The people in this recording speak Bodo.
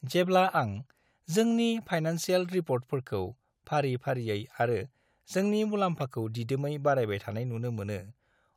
जेब्ला आं जोंनि फाइनानसियेल रिपर्टफोरखौ फारि-फारियै आरो जोंनि मुलाम्फाखौ दिदोमै बारायबाय थानाय नुनो मोनो,